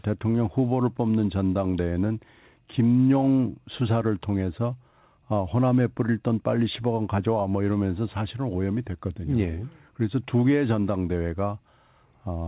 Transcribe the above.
대통령 후보를 뽑는 전당대회는 김용 수사를 통해서 아, 호남에 뿌릴 돈 빨리 10억 원 가져와 뭐 이러면서 사실은 오염이 됐거든요. 예. 그래서 두 개의 전당대회가 아,